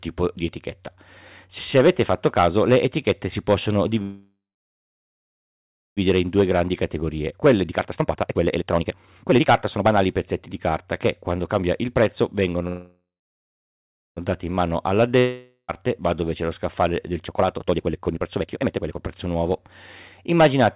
tipo di etichetta. Se avete fatto caso, le etichette si possono dividere in due grandi categorie, quelle di carta stampata e quelle elettroniche. Quelle di carta sono banali pezzetti di carta che, quando cambia il prezzo, vengono dati in mano all'addetto parte, va dove c'è lo scaffale del cioccolato, toglie quelle con il prezzo vecchio e mette quelle col prezzo nuovo. Immaginate